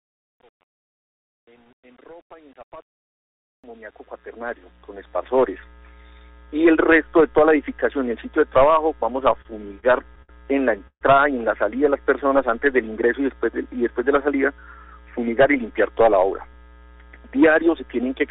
y en ropa. En, ropa y en zapatos amoníaco cuaternario con esparsores. Y el resto de toda la edificación y el sitio de trabajo vamos a fumigar en la entrada y en la salida de las personas antes del ingreso y después y después de la salida, fumigar y limpiar toda la obra diario se tienen que